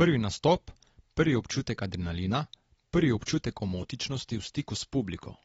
Prvi nastop, prvi občutek adrenalina, prvi občutek omotičnosti v stiku s publiko.